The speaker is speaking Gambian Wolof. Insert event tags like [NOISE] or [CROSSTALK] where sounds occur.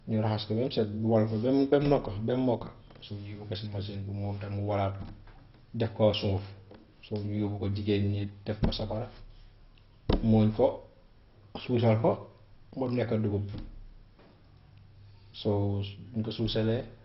ñu raxas ko ba mu set, ñu wal ko ba mu ba mu mokk ba mu mokk, so ñu yóbbu ko si masiin bi moom tam mu walaat ko def ko sunguf. So ñu yóbbu ko jigéen ñi def ko safara, [NOISE] mooñ ko, suusal ko ba mu nekk dugub. So su ñu ko suusalee